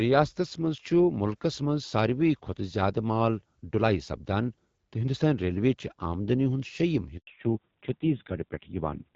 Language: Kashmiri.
ریاستس منز چُھ مُلکَس منٛز ساروِے کھوتہٕ زیادٕ مال ڈٗلٲیہ سپدان ، تہٕ ہندوستان ریلوےچہِ آمدنی ہُنٛد شیٛیِم حصہٕ چھُ چھتیس گڑھ پٮ۪ٹھ یِوان۔